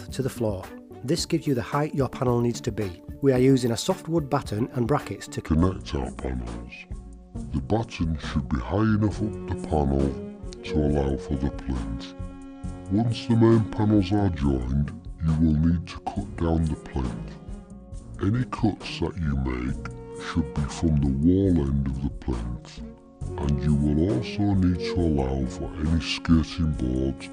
to the floor. This gives you the height your panel needs to be. We are using a softwood batten and brackets to connect our panels. The batten should be high enough up the panel to allow for the plinth. Once the main panels are joined, you will need to cut down the plinth. Any cuts that you make should be from the wall end of the plinth and you will also need to allow for any skirting boards